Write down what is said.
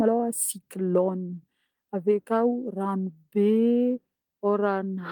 malôha: cyclone, avy akao rano be,